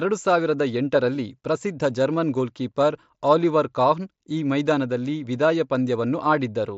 ಎರಡು ಸಾವಿರದ ಎಂಟರಲ್ಲಿ, ಪ್ರಸಿದ್ಧ German goalkeeper, Oliver Kahn, ಈ ಮೈದಾನದಲ್ಲಿ ವಿದಾಯ ಪಂದ್ಯವನ್ನು ಆಡಿದ್ದರು.